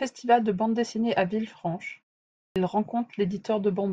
festival de bande dessinée à Villefranche, il rencontre l'éditeur de Bamboo.